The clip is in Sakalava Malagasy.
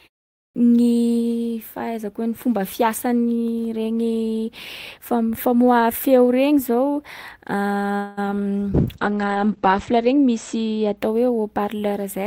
Gny fahaizako ny fomba fiasan’ny regny fam- famoaha feo regny zao, agna- am'baffle regny misy atao hoe haut-parleurs zay